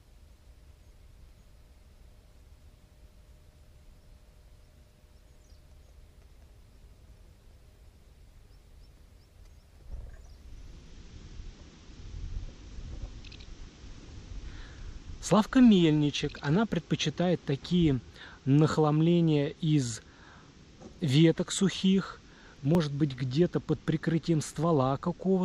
Славка Мельничек, она предпочитает такие нахламления из веток сухих, может быть, где-то под прикрытием ствола какого-то,